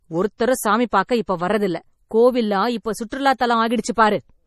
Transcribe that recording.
ஒருத்தரும் சாமி பாக்க இப்ப வர்றதில்லை. கோவில்லாம் இப்ப சுற்றுலாத் தலம் ஆகிடுச்சு பாரு!